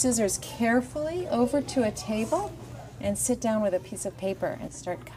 scissors carefully over to a table and sit down with a piece of paper and start